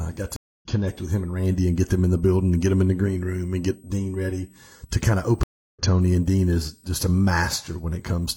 I uh, got to connect with him and Randy and get them in the building and get them in the green room and get Dean ready to kind of open Tony. And Dean is just a master when it comes